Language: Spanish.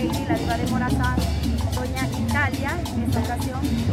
Katie, la diva de Morazán, doña Italia, en esta ocasión